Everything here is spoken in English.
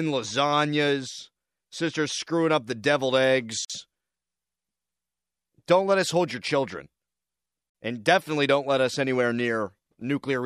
lasagnas, sister's screwing up the deviled eggs don't let us hold your children. And definitely don't let us anywhere near nuclear